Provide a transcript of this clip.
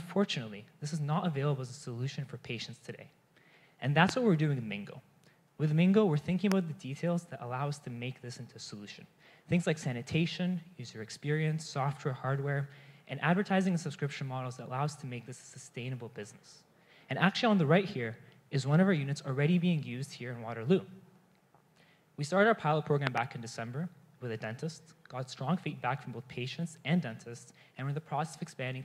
unfortunately, this is not available as a solution for patients today. And that's what we're doing with Mingo. With Mingo, we're thinking about the details that allow us to make this into a solution. Things like sanitation, user experience, software, hardware, and advertising and subscription models that allow us to make this a sustainable business. And actually on the right here is one of our units already being used here in Waterloo. We started our pilot program back in December with a dentist, got strong feedback from both patients and dentists, and we're in the process of expanding